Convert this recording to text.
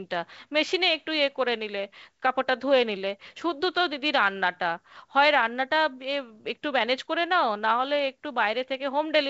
মেশিনে একটু ইয়ে করে নিলে কাপড়টা ধুয়ে নিলে শুদ্ধ তো দিদি রান্নাটা হয় রান্নাটা এ- একটু ম্যানেজ করে নাও না হলে একটু বাইরে থেকে হোম